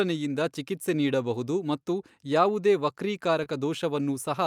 ಅಕ್ಲೂಡನೆಯಿಂದ ಚಿಕಿತ್ಸೆ ನೀಡಬಹುದು ಮತ್ತು ಯಾವುದೇ ವಕ್ರೀಕಾರಕ ದೋಷವನ್ನೂ ಸಹ